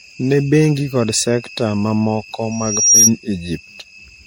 ne bengi kod sekta mamoko mag piny Egypt.